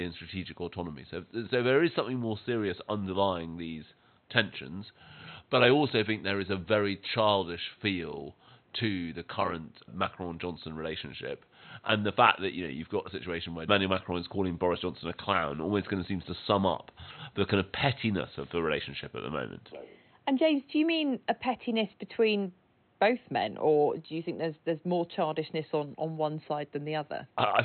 strategic autonomy. So so there is something more serious underlying these tensions, but I also think there is a very childish feel to the current Macron Johnson relationship. And the fact that, you know, you've got a situation where Emmanuel Macron is calling Boris Johnson a clown always kind of seems to sum up the kind of pettiness of the relationship at the moment. And James, do you mean a pettiness between both men, or do you think there's there's more childishness on, on one side than the other? I,